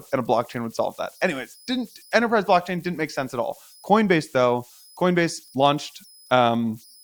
and a blockchain would solve that. Anyways, didn't enterprise blockchain didn't make sense at all. Coinbase though, Coinbase launched um,